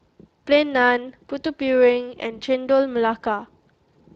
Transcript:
Plain Naan Putu Piring and Chendol Melaka